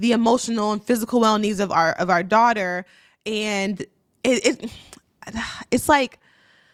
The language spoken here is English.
the emotional and physical well needs of our, of our daughter. And it, it it's like,